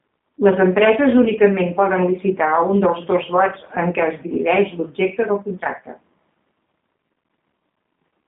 Les empreses únicament poden licitar a un dels dos lots en què es divideix l'objecte del contracte.